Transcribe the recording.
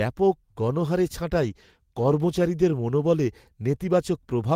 ব্যাপক গণহারে ছাঁটাই কর্মচারীদের মনোবলে নেতিবাচক প্রভাব